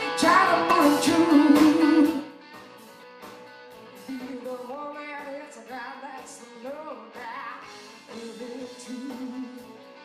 try to him through. Be the woman it's a guy that's the love guy, will be to.